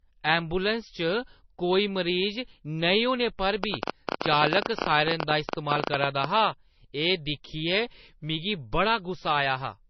Ambulance च कोई मरीज नेईं होने पर बी चालक सायरन दा इस्तेमाल करा दा हा, एह् दिक्खियै मिगी बड़ा गुस्सा आया हा।